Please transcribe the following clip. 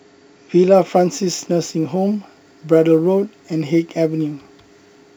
Villa Francis Nursing Home Braddell Road and Haig Avenue